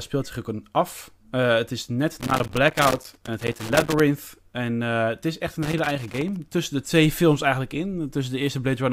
speelt zich ook een af. Eh, het is net na de blackout. En het heet Labyrinth. En eh, het is echt een hele eigen game. Tussen de twee films eigenlijk in. Tussen de eerste Blade